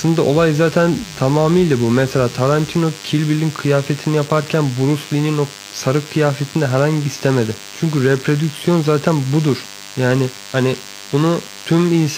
olay zaten tamamıyla bu. Mesela Tarantino Kill Bill'in kıyafetini yaparken Bruce Lee'nin o sarı kıyafetinde herhangi istemedi. Çünkü reprodüksiyon zaten budur. Yani hani bunu tüm